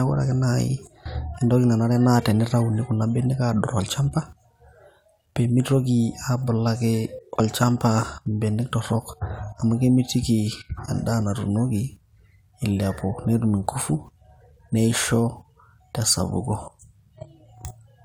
ore ake naaji entoki nanare naa tenitauni kuna benek adot tolchamba peemitoki abulaki olchamba imbenek torrok amu kemitiki endaa natunoki ilepu netum ingufu neisho tesapuko.